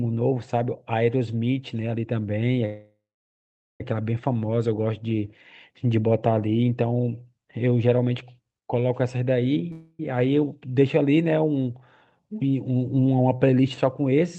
novo, sabe? Aerosmith, né? Ali também, aquela bem famosa, eu gosto de, de botar ali. Então, eu geralmente coloco essas daí, aí eu deixo ali, né? um, e um- um- uma playlist só com esses.